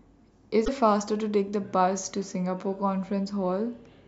IS IT faster to Take The Bus to Singapore Conference Hall